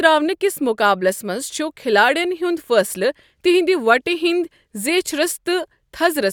ترٛاونہِ کِس مقابلَس منٛز چھُ کھلاڑٮ۪ن ہُنٛد فٲصلہٕ تہنٛدِ وۄٹہِ ہنٛدۍ زیچھرس تہٕ تھزرَس